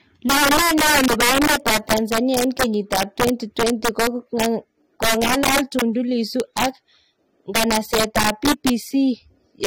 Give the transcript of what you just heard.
Lewenet neoo nebo emet ab Tanzania en kenyit ab 2020; Kongalal Tundu Lissu ak nganaset ab BBC ye